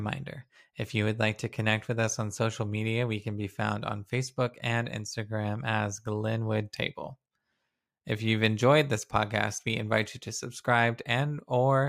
reminder if you would like to connect with us on social media, we can be found on Facebook and Instagram as Glenwood Table. If you've enjoyed this podcast, we invite you to subscribe and or